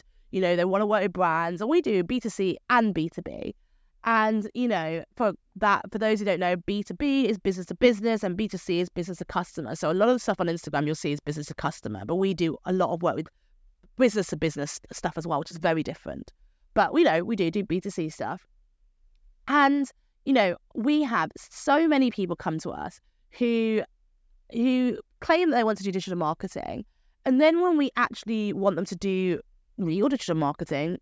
you know, they want to work with brands. And we do B2C and B2B. And, you know, for that, for those who don't know, B2B is business to business and B2C is business to customer. So a lot of stuff on Instagram you'll see is business to customer, but we do a lot of work with business to business stuff as well, which is very different. But, we know, we do do B2C stuff. And, you know, we have so many people come to us who who claim that they want to do digital marketing. And then when we actually want them to do real digital marketing